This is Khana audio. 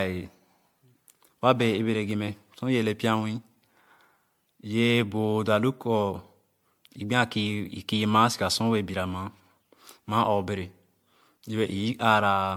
eebãã wabẽẽ ibere gim sor ibeele pyanwii e wee boo lo a lu kor i gbo a kiimãã siga sor wee a bira mãã ɔɔbere yebe i ããra